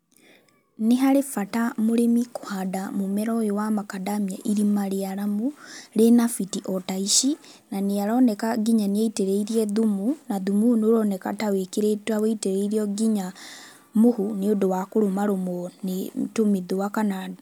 Nĩ harĩ bata mũrĩmi kũhanda mũmera ũyũ wa macadamia irima rĩaramu rĩna biti o ta ici. Na nĩ aroneka nginya nĩ aitĩrĩirie thumu, na thumu ũyũ nĩ ũroneka ta ũitĩrĩirio nginya mũhu nĩ ũndũ wa kũrũmarũmwo nĩ tũmĩthũa kana